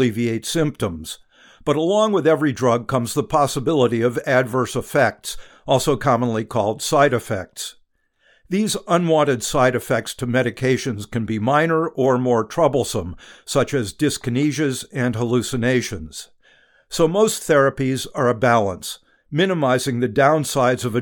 alleviate symptoms. But along with every drug comes the possibility of adverse effects, also commonly called side effects. These unwanted side effects to medications can be minor or more troublesome, such as dyskinesias and hallucinations. So most therapies are a balance, minimizing the downsides of a